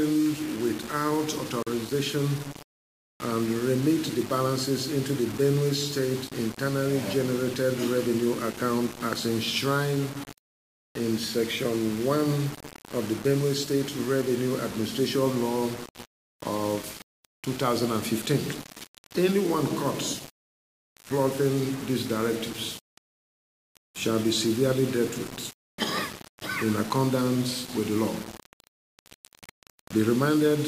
opened without authorization and remit the balances into the Benue State internally generated revenue account as enshrined in Section 1 of the Benue State Revenue Administration Law of 2015. Anyone caught flouting these directives shall be severely dealt with in accordance with the law. Be reminded